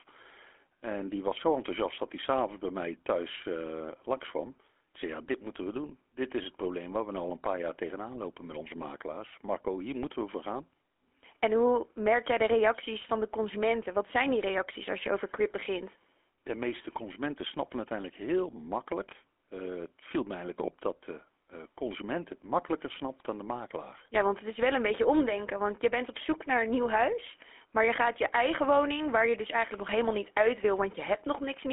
En die was zo enthousiast dat hij s'avonds bij mij thuis langs kwam. Ik zei, ja, dit moeten we doen. Dit is het probleem waar we nou al een paar jaar tegenaan lopen met onze makelaars. Marco, hier moeten we voor gaan. En hoe merk jij de reacties van de consumenten? Wat zijn die reacties als je over CRIP begint? De meeste consumenten snappen het uiteindelijk heel makkelijk. Eh, het viel mij eigenlijk op dat de eh, consument het makkelijker snapt dan de makelaar. Ja, want het is wel een beetje omdenken. Want je bent op zoek naar een nieuw huis. Maar je gaat je eigen woning, waar je dus eigenlijk nog helemaal niet uit wil, want je hebt nog niks